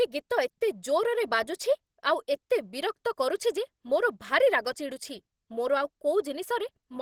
ଗୀତ ଏତେ ଜୋର୍‌ରେ ବାଜୁଛି ଆଉ ଏତେ ବିରକ୍ତ କରୁଛି ଯେ ମୋର ଭାରି ରାଗ ଚିଡ଼ୁଛି । ମୋର ଆଉ କୋଉ ଜିନିଷରେ